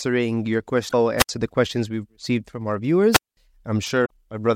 answering your questions. will answer the questions we've received from our viewers. I'm sure my brother